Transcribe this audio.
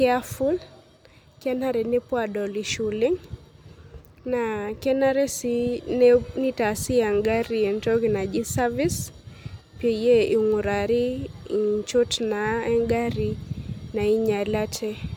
careful kenare nepuo adolisho oleng naa kenare sii ne nitaasi engarri entoki naji service peyie ing'urari inchot naa engarri nainyialata